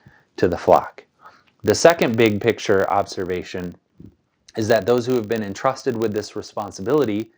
to the flock. The second big picture observation is that those who have been entrusted with this responsibility